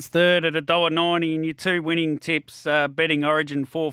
third at a dollar ninety, and your two winning tips, uh, betting Origin four